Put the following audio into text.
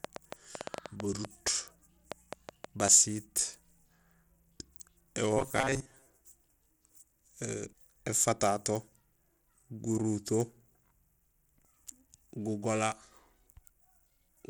barut basiit éwokay éfatato guruto gugola